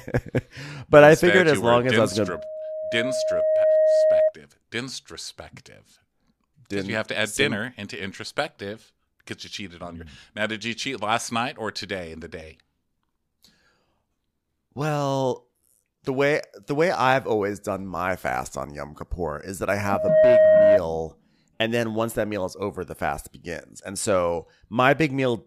but Instead, I figured as long as I was going to dinstropective, dintrospective. Din- you have to add sin- dinner into introspective because you cheated on your. Mm. Now, did you cheat last night or today in the day? Well, the way the way I've always done my fast on Yom Kippur is that I have a big mm-hmm. meal and then once that meal is over, the fast begins. And so my big meal